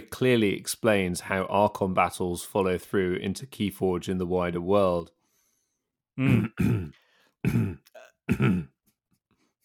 clearly explains how Archon battles follow through into Keyforge in the wider world. Mm.